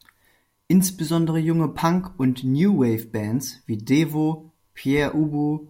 Insbesondere junge Punk- und New-Wave-Bands wie Devo, Pere Ubu,